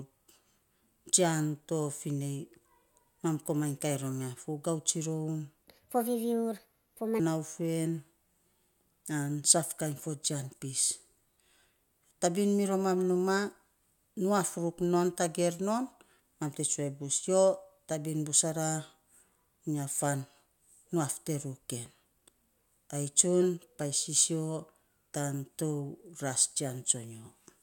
jian to fi nei mam komainy kainy rom ya, fo gautsirom, fo viviur, fo manaufen an saf fo kain jian pis, tabin mirom numaa, nuaf ruk non tageer non ma te tsue bus yo tabin bus araa unya fan nuaf te run en. Ai tsun painy sisio tan tou ras jian tsonyo.